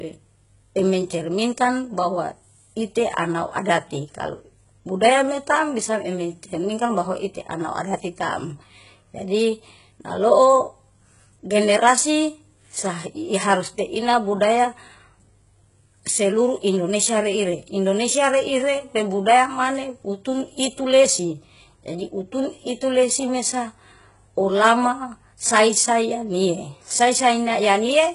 e mencerminkan bahwa ite anau adati, kalu budaya metam bisa e mencrminkan bahwa ite anau adati taem. Jadi naloo generasi iharus teina budaya seluruh indonesia reire, indonesia reire pebudaya maneh utun itulesi. Jadi utun itu lesi mesah olama sai-sai yanie. Sai-sai yanie